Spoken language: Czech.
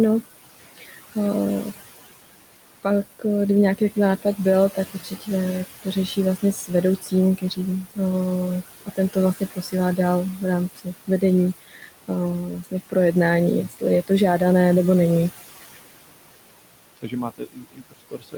Pak, kdyby nějaký takový nápad byl, tak určitě to řeší vlastně s vedoucím, kteří a tento vlastně posílá dál v rámci vedení vlastně k projednání, jestli je to žádané nebo není. Takže máte i, i prostor se